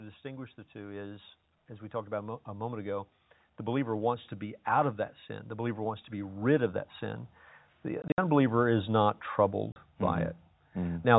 distinguish the two is, as we talked about a moment ago, the believer wants to be out of that sin. The believer wants to be rid of that sin. The, the unbeliever is not troubled mm-hmm. by mm. it. Mm-hmm. Now,